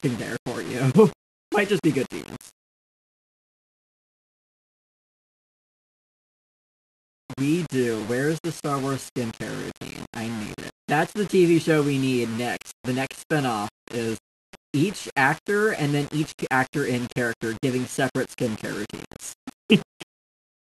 there for you. Might just be good genes. We do. Where is the Star Wars skincare routine? I need it. That's the TV show we need next. The next spinoff is each actor and then each actor in character giving separate skincare routines.